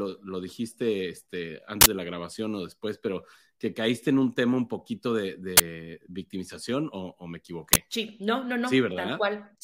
lo, lo, dijiste este, antes de la grabación o después, pero que caíste en un tema un poquito de, victimización o, o, me equivoqué. Sí, no, no, no, sí, ¿verdad? tal cual,